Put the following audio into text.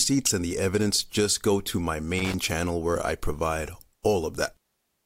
receipts and the evidence, just go to my main channel where I provide all of that.